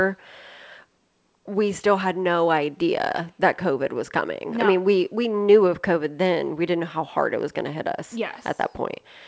we still had no idea that COVID was coming. No. I mean, we we knew of COVID then. We didn't know how hard it was going to hit us. Yes. At that point.